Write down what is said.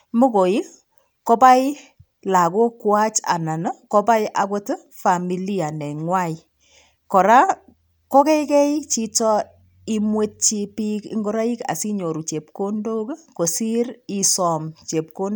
mikoi kobai lakokwach anan kobai akot familia neng'wai kora kokeikei chito imwetchi piik ngoroik asinyoru chepkondok kosir isom chepkondok